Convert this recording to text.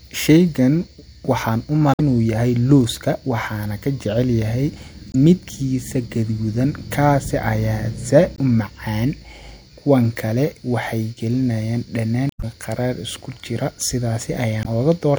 Sheygan waxaan u inuu yahay looska ,waxaan ka jacel yahay midkiisa gaduudan kaasi ayaan zaaid u macaan ,kuwan kale waxeey galinayaan dhanaan iyo qaraar isku jira sidaasi ayaan ooga